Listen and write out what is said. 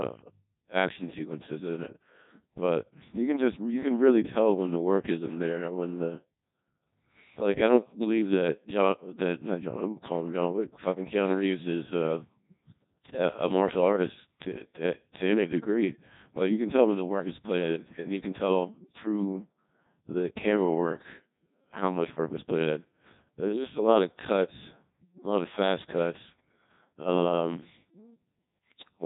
action sequences in it. But you can just you can really tell when the work isn't there and when the like I don't believe that John that not John I'm calling him John Wick fucking Keanu Reeves is uh, a martial artist to to any degree, but you can tell when the work is put in, and you can tell through the camera work how much work was put in. There's just a lot of cuts, a lot of fast cuts. Um,